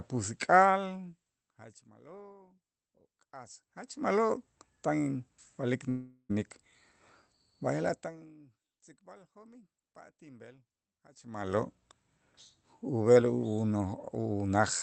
apusik'al, jach ma'lo' u k'as jach ma'lo' tan inwa'lik winik, b'aje'laj tan intzikb'al jo'mij pat inb'el jach ma'lo' ub'el uno- unaj